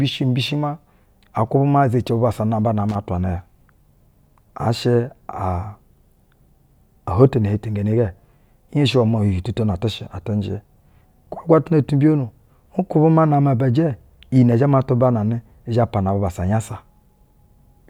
mbishi, mbishi maa a kwubɛ maa izeci bubassa namɛ atwa na aa shɛ aa o hotono hetengene ga. Nhenshi iwɛ maa uhiuhiu tu tono atɛ shɛ, atɛ njɛ. Kwo-angwatana utu mbiyono. Nkwubɛ maa na aba ijɛ, iyi nɛ matu bananɛ izhɛ pana bubassa unyasa.